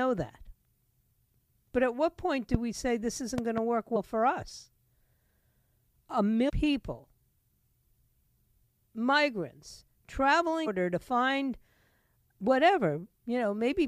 know that. But at what point do we say this isn't going to work well for us? A million people, migrants, traveling border to find whatever you know, maybe